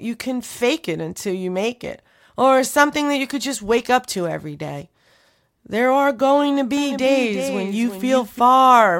you can fake it until you make it, or something that you could just wake up to every day. There are going to be days when you feel far